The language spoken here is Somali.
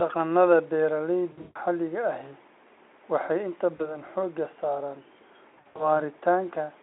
Dhaqannada beeralayda maxalliga ahi waxay inta xoogga saaraan waaritaanka